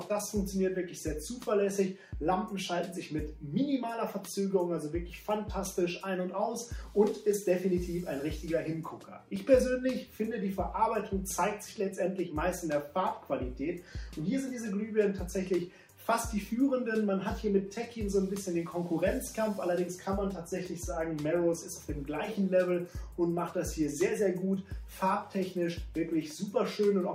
das funktioniert wirklich sehr sehr zuverlässig. Lampen schalten sich mit minimaler Verzögerung, also wirklich fantastisch ein und aus und ist definitiv ein richtiger Hingucker. Ich persönlich finde, die Verarbeitung zeigt sich letztendlich meist in der Farbqualität. Und hier sind diese Glühbirnen tatsächlich fast die Führenden. Man hat hier mit Tekken so ein bisschen den Konkurrenzkampf. Allerdings kann man tatsächlich sagen, Meros ist auf dem gleichen Level und macht das hier sehr, sehr gut. Farbtechnisch wirklich super schön und auch